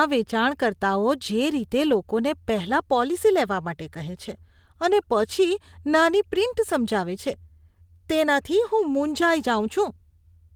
વેચાણકર્તાઓ જે રીતે લોકોને પહેલા પોલિસી લેવા માટે કહે છે અને પછી નાની પ્રિન્ટ સમજાવે છે તેનાથી હું મૂંઝાઈ જાઉં છું.